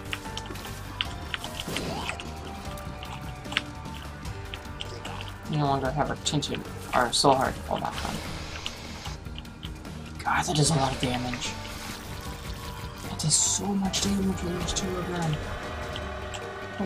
We no longer have our tinted, our soul heart to pull back on. God, that does a lot of damage. That does so much damage with those two of them.